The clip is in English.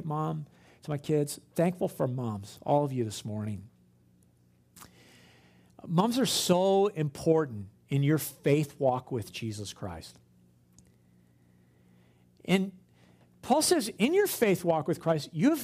mom to my kids. Thankful for moms, all of you this morning. Moms are so important in your faith walk with Jesus Christ. And Paul says, in your faith walk with Christ, you have,